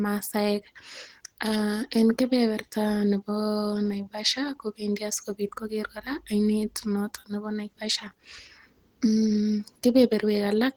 masaek en kebeberta nebo Naivasha kobendii asikobit koker kora oinet noton nebo Naivasha, kebeberwek alak